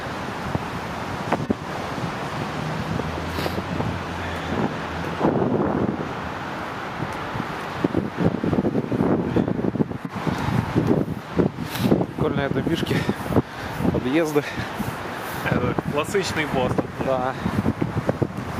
Прикольные домишки, подъезды. Это классичный Бостон. Да.